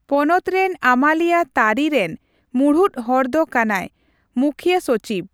ᱯᱚᱱᱚᱛ ᱨᱮᱱ ᱟᱹᱢᱟᱹᱞᱤᱭᱟᱹ ᱛᱟᱹᱨᱤ ᱨᱮᱱ ᱢᱩᱬᱩᱫ ᱦᱚᱲᱫᱚ ᱠᱟᱱᱟᱭ ᱢᱩᱠᱷᱭᱟᱹᱥᱚᱪᱤᱵᱽ